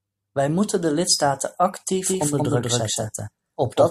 Wij moeten de lidstaten actief onder druk zetten, opdat